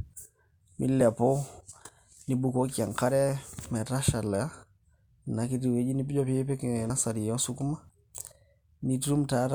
milepu nibukoki enkare metashala inakiti wueji nijo piipik ina nasari oosukuma, nitum taa